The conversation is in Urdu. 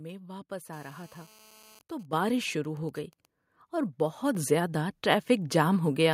میں واپس آ رہا تھا تو بارش شروع ہو گئی، اور بہت زیادہ ٹریفک جام ہو گیا۔